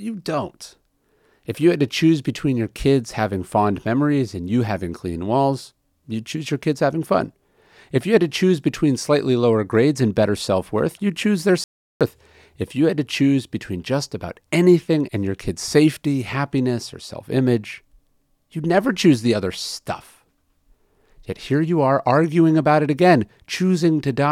You don't. If you had to choose between your kids having fond memories and you having clean walls, you'd choose your kids having fun. If you had to choose between slightly lower grades and better self worth, you'd choose their worth. If you had to choose between just about anything and your kids' safety, happiness, or self image, you'd never choose the other stuff. Yet here you are arguing about it again, choosing to die